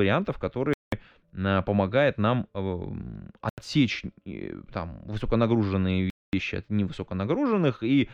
вариантов, который э, помогает нам э, отсечь э, там высоконагруженные вещи от невысоконагруженных и